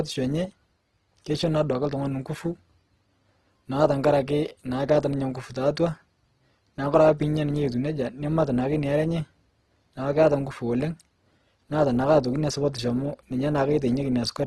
supatisho enye keisho naaduke ltungani nguvu naa tankarake keata ninye nguvu tatua naaku kore ake piinya ninye etuu neja nimat naake inia aree enye naaku keata nguvu oleng neata naa otoki ake inia supatisho amu ninye naake eitainyeki inia sukari